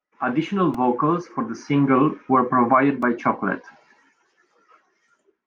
Additional vocals for the single were provided by Chocolette.